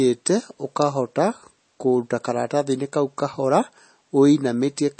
ũkahota kũũruta karathathi-inĩ kau kahora ũũinamĩtie